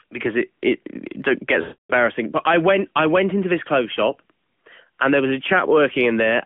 because it, it, it gets embarrassing. But I went I went into this clothes shop, and there was a chap working in there,